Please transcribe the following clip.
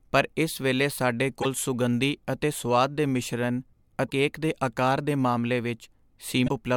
ਪਰ ਇਸ ਵੇਲੇ ਸਾਡੇ ਕੋਲ ਸੁਗੰਧੀ ਅਤੇ ਸੁਆਦ ਦੇ ਮਿਸ਼ਰਨ ਕੇਕ ਦੇ ਅਕਾਰ ਦੇ ਮਾਮਲੇ ਵਿੱਚ ਸੀਮਤ